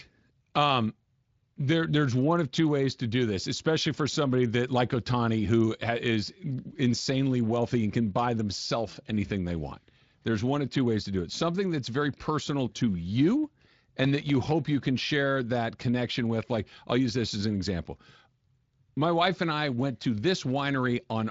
Um, there there's one of two ways to do this, especially for somebody that like Ohtani, who is insanely wealthy and can buy themselves anything they want. There's one of two ways to do it. Something that's very personal to you, and that you hope you can share that connection with. Like I'll use this as an example. My wife and I went to this winery on